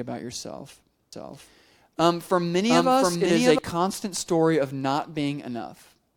about yourself. Um, for many of us, it is a constant story of not being enough.